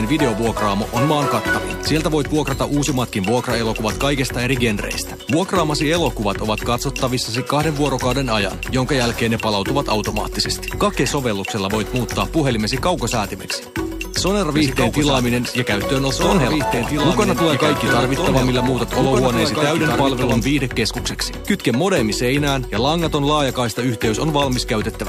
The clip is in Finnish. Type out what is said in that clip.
videovuokraamo on maan kattavin. Sieltä voit vuokrata uusimmatkin vuokraelokuvat kaikesta eri genreistä. Vuokraamasi elokuvat ovat katsottavissasi kahden vuorokauden ajan, jonka jälkeen ne palautuvat automaattisesti. Kake-sovelluksella voit muuttaa puhelimesi kaukosäätimeksi. Sonera-viihteen tilaaminen ja käyttöönotto on helppoa. Mukana tulee kaikki tarvittava, millä muutat olohuoneesi täyden palvelun viihdekeskukseksi. Kytke modemi seinään ja langaton laajakaista yhteys on valmis käytettäväksi.